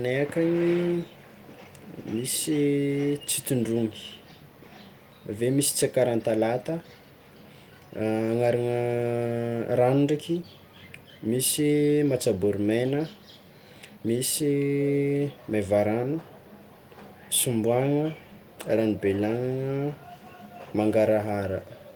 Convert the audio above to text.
aminay akany: misy Tsitondroiny, aveo misy Tsiakarantalata, agnarana rano ndraiky, misy Matsaborimena, misy Mevarano, Somboagna, Ranon'i Bealagnagna, Mangarahara.